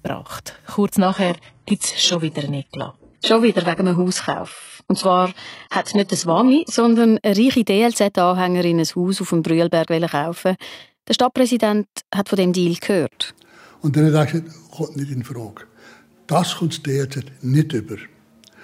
gebracht. Kurz nachher gibt es schon wieder eine Eklat. Schon wieder wegen einem Hauskauf. Und zwar hat nicht das Wami, sondern eine reiche DLZ-Anhängerin ein Haus auf dem Brühlberg kaufen Der Stadtpräsident hat von dem Deal gehört. Und dann hat er gesagt, kommt nicht in Frage. Das kommt das DLZ nicht über.